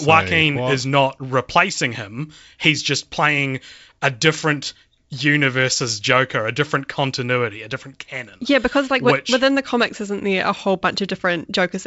joaquin what? is not replacing him he's just playing a different universe's Joker, a different continuity, a different canon. Yeah, because like which, within the comics, isn't there a whole bunch of different Jokers